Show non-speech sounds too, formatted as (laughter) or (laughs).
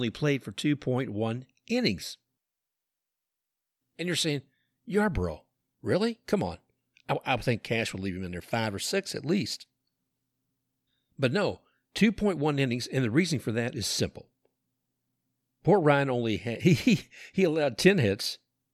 only played for 2.1 innings. And you're saying, Yarbrough. Really? Come on. I, I think Cash would leave him in there five or six at least. But no, 2.1 innings, and the reason for that is simple. Port Ryan only had, (laughs) he, he allowed 10 hits